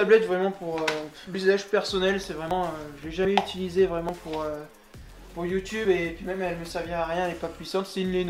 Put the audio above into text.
tablette vraiment pour l'usage personnel. C'est vraiment, je l'ai jamais utilisé vraiment pour, pour YouTube et puis même elle me servira à rien, elle n'est pas puissante. C'est une